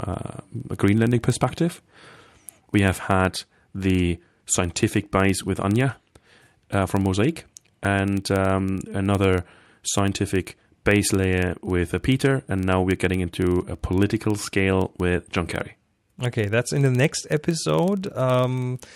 uh, a Greenlandic perspective. We have had the scientific base with Anya uh, from Mosaic, and um, another scientific base layer with uh, Peter, and now we're getting into a political scale with John Kerry. Okay, that's in the next episode. Um,